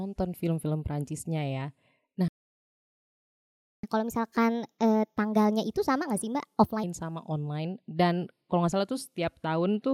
nonton film-film Perancisnya ya. Nah, kalau misalkan eh, tanggalnya itu sama nggak sih Mbak offline sama online dan kalau nggak salah tuh setiap tahun tuh